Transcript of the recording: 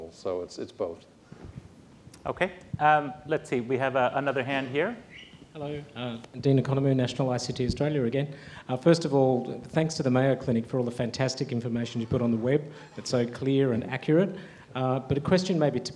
So it's, it's both. Okay, um, let's see, we have uh, another hand here. Hello, uh, Dean Economou, National ICT Australia again. Uh, first of all, thanks to the Mayo Clinic for all the fantastic information you put on the web. It's so clear and accurate. Uh, but a question maybe to